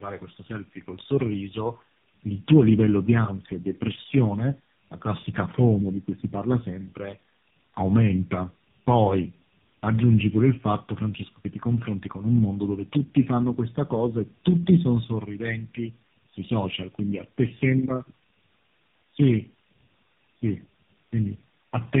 fare questo selfie col sorriso, il tuo livello di ansia e depressione la classica FOMO di cui si parla sempre, aumenta. Poi aggiungi pure il fatto, Francesco, che ti confronti con un mondo dove tutti fanno questa cosa e tutti sono sorridenti sui social, quindi a te sembra... Sì, sì, quindi a te